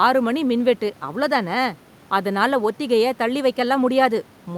ஆறு மணி மின்வெட்டு அவ்ளோ தான? அதனால ஒத்திகைய தள்ளி வைக்கல்லாம் முடியாது.